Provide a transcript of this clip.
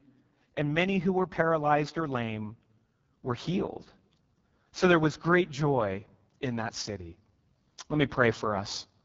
and many who were paralyzed or lame were healed. So there was great joy in that city. Let me pray for us.